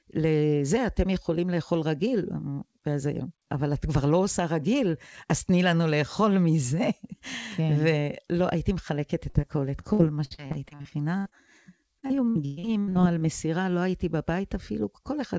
לזה, אתם יכולים לאכול רגיל. ואז, אבל את כבר לא עושה רגיל, אז תני לנו לאכול מזה. כן. ולא, הייתי מחלקת את הכל, את כל מה שהייתי מכינה. היו מגיעים, נוהל מסירה, לא הייתי בבית אפילו, כל אחד